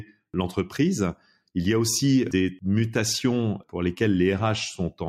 l'entreprise. Il y a aussi des mutations pour lesquelles les RH sont